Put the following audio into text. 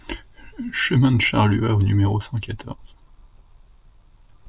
Chemin de Charluat au numéro cent quatorze